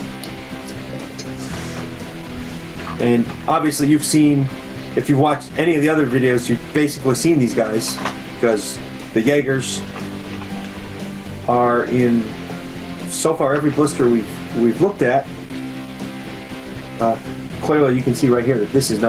And obviously you've seen, if you've watched any of the other videos, you've basically seen these guys because the Jaegers are in so far every blister we've we've looked at uh, clearly, you can see right here that this is not